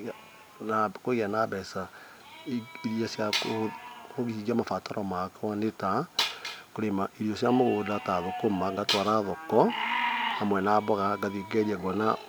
na kũgĩa na mbeca cia kũhingia mabataro makwa nĩ ta kũrĩma irio cia mũgũnda ya thũkũma ngwatwara thoko hamwe na mboga ngathiĩ ngendia ngona